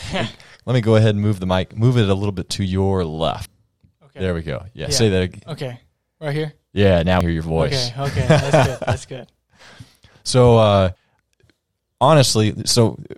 Let me go ahead and move the mic, move it a little bit to your left. Okay. There we go. Yeah, yeah. say that. Again. Okay, right here. Yeah, now hear your voice. Okay, okay, that's good. That's good. so. Uh, honestly, so